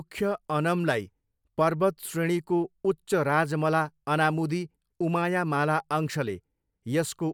मुख्य अनमलाई पर्वतश्रेणीको उच्च राजमला अनामुदी उमायामाला अंशले यसको